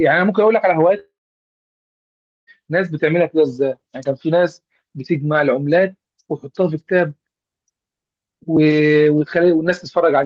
يعني انا ممكن اقول لك على هوايات ناس بتعملها كده ازاي يعني كان في ناس بتجمع العملات وتحطها في كتاب و- وتخلي والناس تتفرج